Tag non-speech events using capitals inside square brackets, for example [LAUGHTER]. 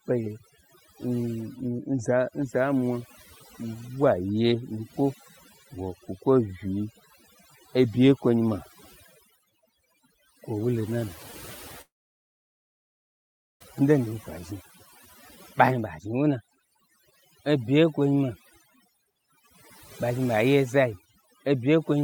kpeye n [HESITATION] nza mwa wa ye nyi kwo, wo kwu kwo vyie bye ye kwonyi ma kwo wulo nana knyi donu zhni kwa zhni ɓa zhni ɓa zhni n wuna, ebye ye kwonyi ma ɓa zni ɓa ye nzai, ebye ye kwonyima